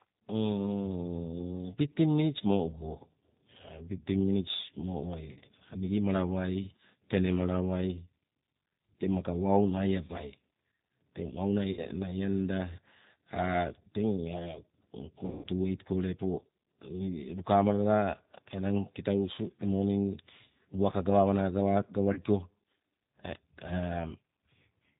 fifteen minutes mo uko, fifteen minutes mo uwai nigi malawai, tene malawai, te maka wau naiabai. Teng wau naianda teng ule quarter to eight ko lepo ni lukamalala enang kitau skul morning uwaka gawawana gawaliko